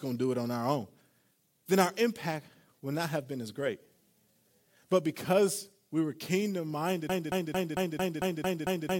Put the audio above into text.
gonna do it on our own then our impact would not have been as great but because we were kingdom minded